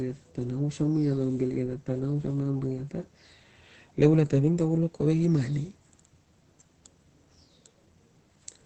tat tana ku samuel na bil tat tana samui na mang bul ke tat tana ie kula taping kula kula alis arap ke, kula kovek i mani.